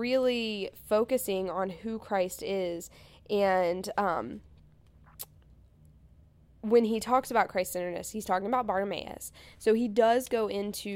really focusing on who Christ is. And um, when he talks about Christ centeredness, he's talking about Bartimaeus. So he does go into